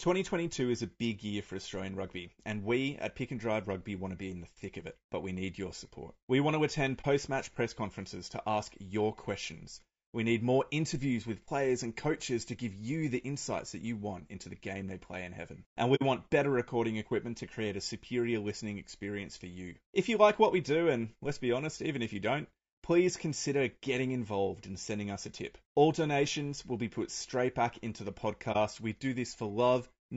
2022 is a big year for Australian rugby, and we at Pick and Drive Rugby want to be in the thick of it, but we need your support. We want to attend post match press conferences to ask your questions. We need more interviews with players and coaches to give you the insights that you want into the game they play in heaven. And we want better recording equipment to create a superior listening experience for you. If you like what we do, and let's be honest, even if you don't, please consider getting involved and sending us a tip. All donations will be put straight back into the podcast. We do this for love,